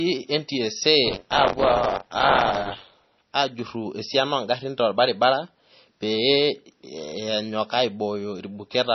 NTSA appuooo ajuruu esiana ooo garin too barbara peeenyook aiiboyoo ilduketa